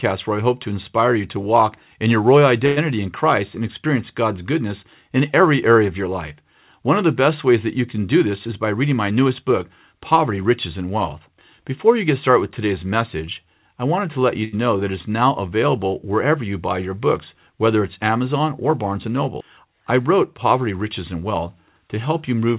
where I hope to inspire you to walk in your royal identity in Christ and experience God's goodness in every area of your life. One of the best ways that you can do this is by reading my newest book, Poverty, Riches, and Wealth. Before you get started with today's message, I wanted to let you know that it's now available wherever you buy your books, whether it's Amazon or Barnes & Noble. I wrote Poverty, Riches, and Wealth to help you move